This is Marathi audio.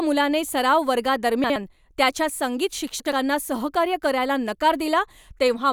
मुलाने सराव वर्गादरम्यान त्याच्या संगीत शिक्षकांना सहकार्य करायला नकार दिला तेव्हा